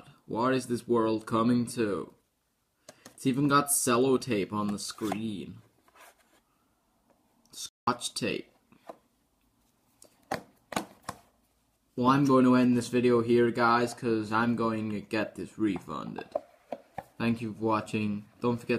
what is this world coming to? It's even got cello tape on the screen scotch tape. Well, I'm going to end this video here, guys, because I'm going to get this refunded. Thank you for watching. Don't forget